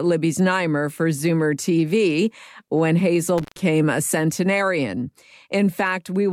Libby Znaimer for Zoomer TV when Hazel became a centenarian. In fact, we